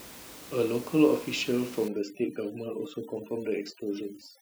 A local official from the state government also confirmed the explosions